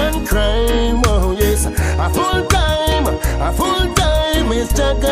and crime. Oh yes, a full time, a full time is just